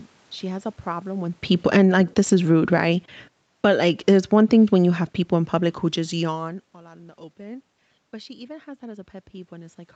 she has a problem with people, and like this is rude, right? But like, there's one thing when you have people in public who just yawn all out in the open. But she even has that as a pet peeve when it's like